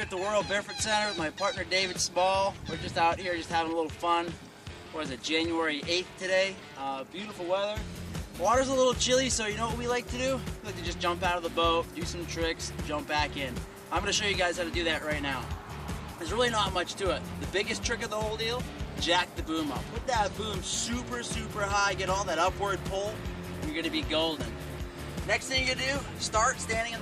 at the World Barefoot Center with my partner David Small. We're just out here just having a little fun. What is it, January 8th today? Uh, beautiful weather. Water's a little chilly, so you know what we like to do? We like to just jump out of the boat, do some tricks, jump back in. I'm gonna show you guys how to do that right now. There's really not much to it. The biggest trick of the whole deal, jack the boom up. Put that boom super, super high, get all that upward pull, and you're gonna be golden. Next thing you do, start standing on